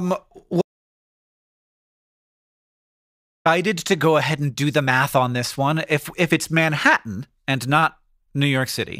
decided to go ahead and do the math on this one. If if it's Manhattan and not New York City,